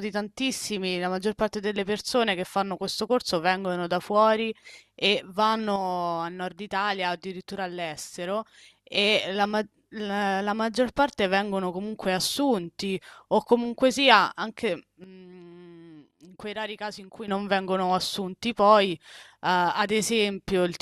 tantissimi, la maggior parte delle persone che fanno questo corso vengono da fuori e vanno a Nord Italia, addirittura all'estero, e la, ma- la- la maggior parte vengono comunque assunti o comunque sia, anche mm, in quei rari casi in cui non vengono assunti, poi eh, ad esempio il